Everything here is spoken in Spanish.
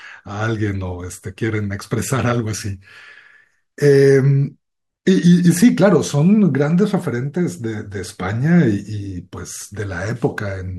a alguien o este, quieren expresar algo así. Eh, y, y- y sí, claro, son grandes referentes de, de España y, y, pues de la época en,